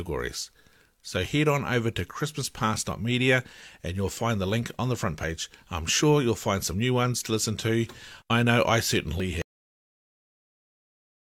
categories. So head on over to ChristmasPast.media and you'll find the link on the front page. I'm sure you'll find some new ones to listen to. I know I certainly